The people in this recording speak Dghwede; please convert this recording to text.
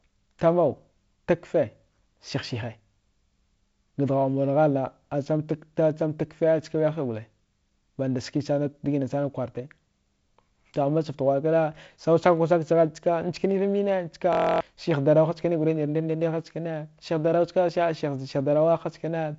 damau tag fkee sihsihe ga dghaughmur halna a chamatag kfee chka wiyahka dole bada skisana dghina sana kwarta amma chafta ghwa. a kana sawa chakaku chak chagha ska nchaniva mina ska sihdarawa ha nder nder nder nder ha chkane sihgarawa ska a'a sihdarawa ha chkane